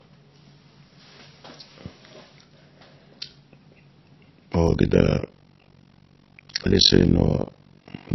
oxida lisi no